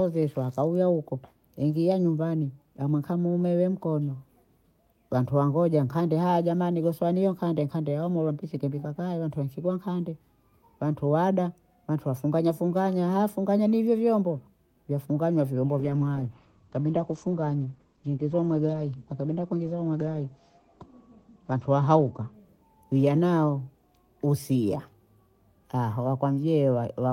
aozeshwa, akawiya huko invya nyumbani hamwe kamuumewe nkono, watu wangoja nkande haya jamani gosi wa niyo nkande nkande wamwe wa mpishi kemfika pale watu wanchukua nkande, wantu wada wantu wafunganya funganya, haya funganya ni hivyo vyombo, wafunganya vyombo vya mwayi, kabinda kufunganya viingizwa mwe gayi, kabinda kuingizwa mwe gayi, wantu wa hauka bwiya nao husia, haya wa kwa mvyee wa